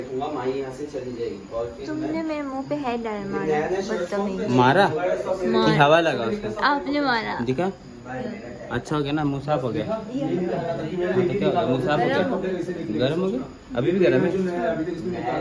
बैठूंगा माई यहाँ से चली जाएगी और तुमने मेरे मुंह पे है डाल मारा मारा हवा लगा आपने मारा दिखा अच्छा हो गया ना मुसाफ हो गया हाँ तो क्या हो गया मुसाफ हो गया गर्म हो गया अभी भी गर्म है अभी भी